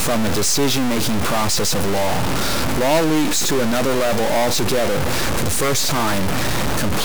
from the decision making process of law. Law leaps to another level altogether, for the first time,